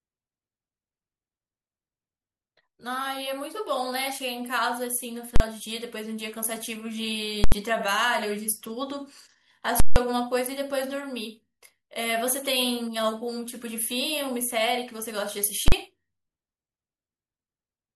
Ai, é muito bom, né? Chegar em casa assim no final de dia, depois de um dia cansativo de, de trabalho, de estudo, assistir alguma coisa e depois dormir. É, você tem algum tipo de filme, série que você gosta de assistir?